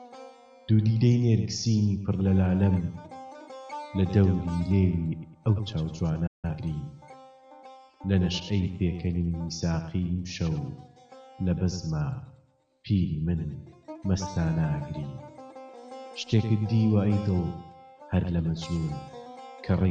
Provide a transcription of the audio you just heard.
دوودیدەی نێرگسینی پڕ لە لالەم لە دەوری لێوی ئەو چاو جواناگری لنشئي في كلمه ساقي شو لبزما في من مستانا غري شتك دي وايدو هر لمجنون كري